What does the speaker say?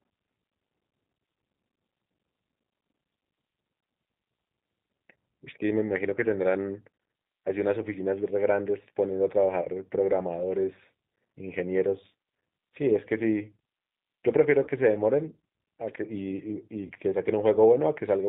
Es que me imagino que tendrán así unas oficinas re grandes poniendo a trabajar programadores, ingenieros. Sí, es que sí. Yo prefiero que se demoren a que, y, y- y que saquen un juego bueno a que salga